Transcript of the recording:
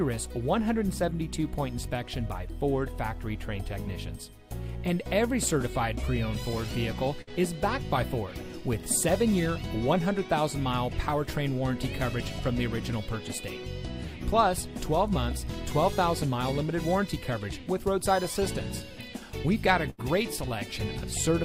172 point inspection by Ford factory trained technicians. And every certified pre owned Ford vehicle is backed by Ford with 7 year, 100,000 mile powertrain warranty coverage from the original purchase date. Plus, 12 months, 12,000 mile limited warranty coverage with roadside assistance. We've got a great selection of